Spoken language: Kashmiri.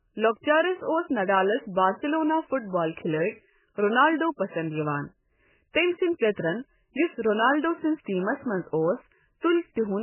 لۄکچارس اوس نَڈالَس بارسلونا فٹبال کھلٲڑۍ رونالڈو پَسَنٛد یِوان۔ تٔمؠ سٕنٛدؠ پیٔترَن، یُس رونالڈو سٕنٛزِ ٹیٖمَس مَنٛز اوس تُل تِہُنٛد